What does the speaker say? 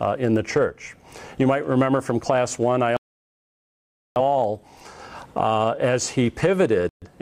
uh, in the church. You might remember from class one, I Paul uh, as he pivoted